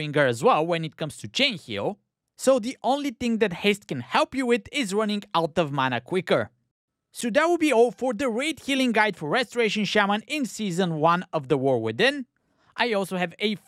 as well when it comes to chain heal, so the only thing that haste can help you with is running out of mana quicker. So that will be all for the Raid Healing Guide for Restoration Shaman in Season 1 of The War Within. I also have a